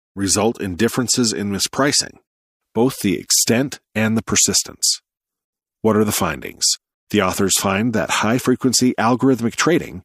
result in differences in mispricing, both the extent and the persistence. What are the findings? The authors find that high frequency algorithmic trading